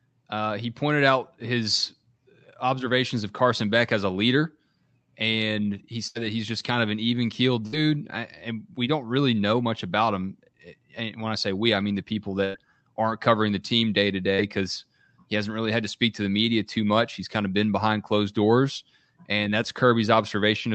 uh, he pointed out his observations of Carson Beck as a leader, and he said that he's just kind of an even keeled dude, I, and we don't really know much about him. And when I say we, I mean the people that aren't covering the team day to day because he hasn't really had to speak to the media too much. He's kind of been behind closed doors. And that's Kirby's observation